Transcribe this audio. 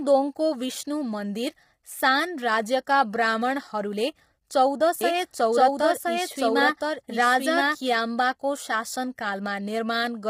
विष्णु मन्दिर सान राज्यका ब्राह्मणहरूले चौध सय चौरत्तर इस्वीमा राजा कियाम्बाको शासनकालमा निर्माण